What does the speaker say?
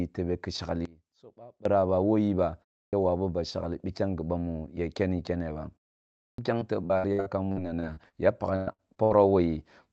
tebe ki shagh so ba bira wo yi ba ya wabi shagh bikyang gibamu ya kanni kene ba bikyang teh beari yakam munnan yapakna poro woyi